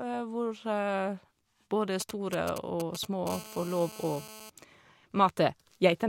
Hvor både store og små får lov å mate geitene.